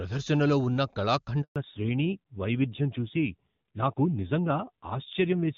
ప్రదర్శనలో ఉన్న కళాఖండాల శ్రేణి, వైవిధ్యం చూసి నాకు నిజంగా ఆశ్చర్యం